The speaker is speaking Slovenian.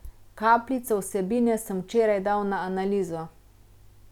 Kapljico vsebine sem včeraj dal na analizo.